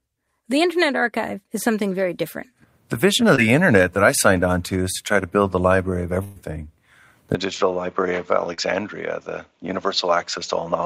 The Internet Archive is something very different. The vision of the Internet that I signed on to is to try to build the library of everything the Digital Library of Alexandria, the universal access to all knowledge.